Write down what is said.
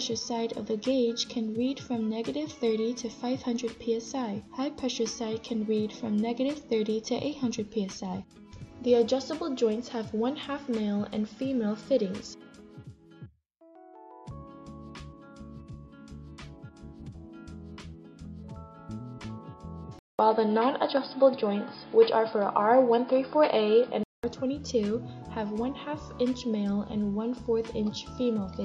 side of the gauge can read from negative 30 to 500 psi. High pressure side can read from negative 30 to 800 psi. The adjustable joints have one half male and female fittings. while the non-adjustable joints, which are for R134A and R22, have 1 half inch male and 1 4th inch female